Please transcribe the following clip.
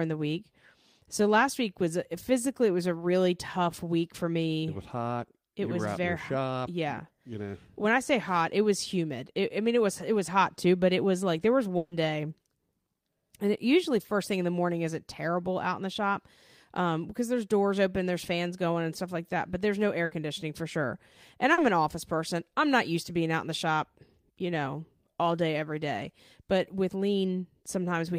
the week. So last week was physically it was a really tough week for me. It was hot it you was very hot. Yeah. You know. When I say hot, it was humid. It, I mean, it was it was hot too, but it was like there was one day, and it, usually first thing in the morning is it terrible out in the shop, um, because there's doors open, there's fans going and stuff like that. But there's no air conditioning for sure. And I'm an office person. I'm not used to being out in the shop, you know, all day every day. But with lean, sometimes we